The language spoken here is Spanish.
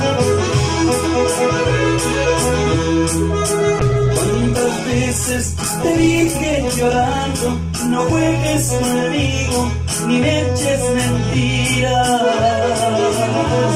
te dije llorando, no juegues conmigo, ni me eches mentiras.